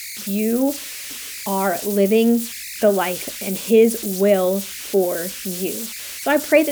you are living the life and His will for you. So I pray that